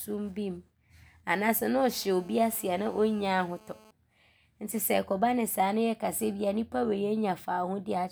bim anaasɛ ne ɔhyɛ bi ase a ne ɔnnya ahotɔ nti sɛ ɔkɔba no saaa ne yɛka sɛ bi a nnipa wei anya faahodie a,